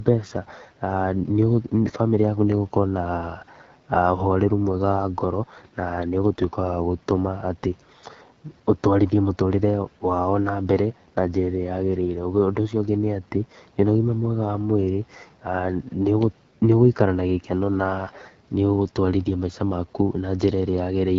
mbeca, famĩrĩ yaku nĩ ĩgũkorwo na ũhoreru mwega wa ngoro na nĩũgũtuĩka wa gũtũma atĩ ũtũarithie mũtũrire wao nambere na njĩra ĩrĩa yagĩrĩire. Ũndũ ũcio ũngĩ nĩ atĩ wĩna ũgima mwega wa mwĩrĩ nĩũgũikara na gĩkeno na nĩugutwarithia maica maku na njĩra ĩrĩa yagĩrĩire